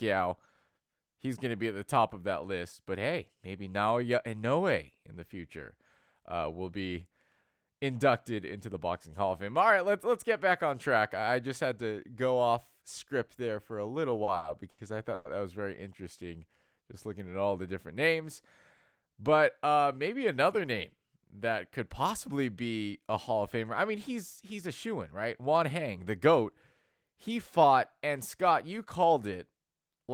Pacquiao, he's going to be at the top of that list. But hey, maybe Naoya Inoue in the future uh, will be inducted into the Boxing Hall of Fame. All right, let's let's get back on track. I just had to go off script there for a little while because I thought that was very interesting, just looking at all the different names. But uh, maybe another name that could possibly be a Hall of Famer. I mean, he's he's a shoe in, right? Wanheng, the GOAT, he fought, and Scott, you called it